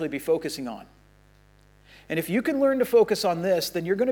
be focusing on. And if you can learn to focus on this, then you're going to